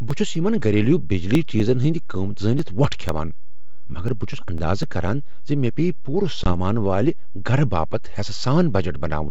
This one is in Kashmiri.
بہٕ چھُس یمن گھریلو بجلی چیزن ہٕنٛدۍ قیمت زٲنِتھ وۄٹھ کھیوان مگر بہٕ چھُس اندازٕ كران ز مےٚ پییہِ پوٗرٕ سامان والہِ گرٕ باپت حٮ۪سہٕ سان بجٹ بناوُن